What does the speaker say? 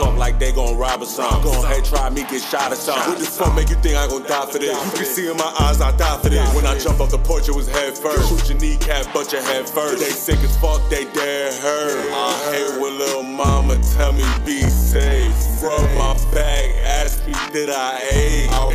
talk like they gon' rob or something. Go ahead, try me, get shot or something. What the fuck make you think I gon' die for this? You can see in my eyes I die for this. When I jump off the porch, it was head first. Shoot your kneecap, but your head first. They sick as fuck, they dead hurt. I hate when little mama tell me be safe. Rub my back, ask me did I age. I